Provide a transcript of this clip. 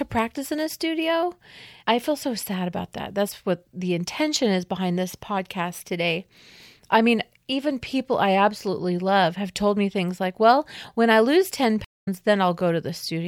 practice in a studio. I feel so sad about that. That's what the intention is behind this podcast today. I mean, even people I absolutely love have told me things like, "Well, when I lose 10 pounds, then I'll go to the